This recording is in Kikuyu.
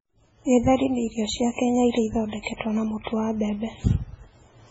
Githeri, nĩ irio cia Kenya iria ithondeketwo na mũtu wa mbembe.